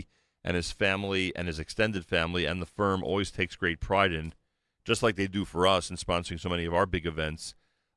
and his family and his extended family and the firm always takes great pride in, just like they do for us in sponsoring so many of our big events.